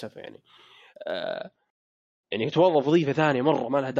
يعني آه يعني توظف وظيفه ثانيه مره ما لها